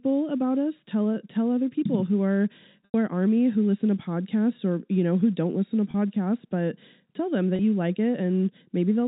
people about us. Tell uh, tell other people who are are army, who listen to podcasts or, you know, who don't listen to podcasts, but tell them that you like it and maybe they'll